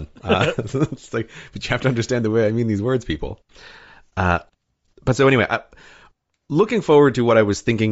Uh, it's like, but you have to understand the way I mean these words, people. Uh, but so anyway, I, looking forward to what I was thinking